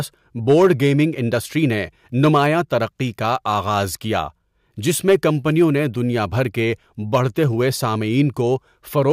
board gaming industry نے نمایاں ترقی کا آغاز کیا جس میں کمپنیوں نے دنیا بھر کے بڑھتے ہوئے سامعین کو